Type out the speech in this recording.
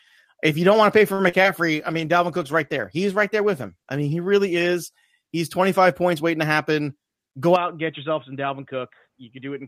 If you don't want to pay for McCaffrey, I mean Dalvin Cook's right there. He's right there with him. I mean he really is. He's 25 points waiting to happen. Go out and get yourself some Dalvin Cook. You could do it in cash.